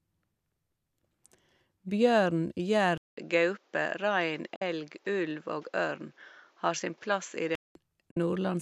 Bjørn, jerv, gaupe, rein, elg, ulv og ørn har sin plass i den nordlandske